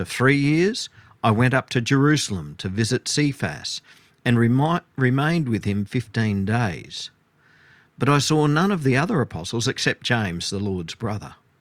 three years, I went up to Jerusalem to visit Cephas and remi- remained with him fifteen days. But I saw none of the other apostles except James, the Lord's brother.